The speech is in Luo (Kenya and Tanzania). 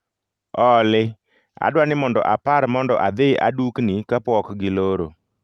Olly, adwani mondo apar mondo adhi adukni kapok giloro